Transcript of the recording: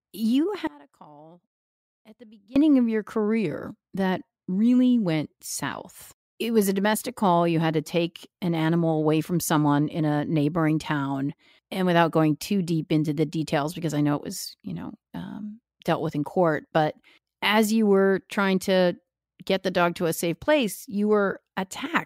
You had a call at the beginning of your career that really went south. It was a domestic call. You had to take an animal away from someone in a neighboring town. And without going too deep into the details, because I know it was, you know, um, dealt with in court, but as you were trying to get the dog to a safe place, you were attacked